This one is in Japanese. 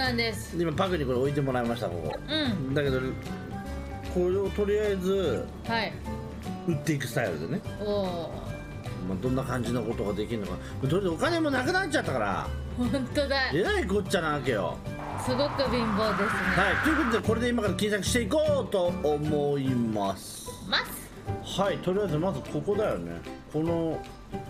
なんです今パクにこれ置いてもらいましたここ、うん、だけどこれをとりあえず、はい、売っていくスタイルでね、まあ、どんな感じのことができるのかとりあえずお金もなくなっちゃったから本当だえらいこっちゃなわけよすごく貧乏ですねはいということでこれで今から検索していこうと思いますますはいとりあえずまずここだよねこの